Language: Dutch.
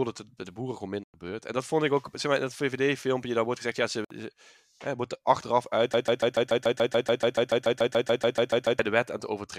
dat het bij de boeren gewoon minder gebeurt. En dat vond ik ook, zeg maar, in dat VVD-filmpje, daar wordt gezegd, ja, ze, ze er wordt achteraf uitgelegd, de wet aan het overtreden.